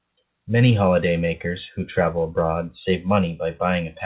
Many holidaymakers who travel abroad save money by buying a